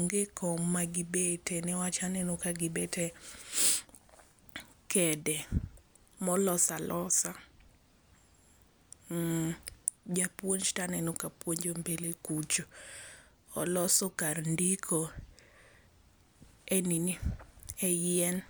onge kom ma gi bete nikech gi bet e kede ma olos alosa japuonj to aneno ka puonjo mbele kucho oloso kar ndiko e nini, e yien.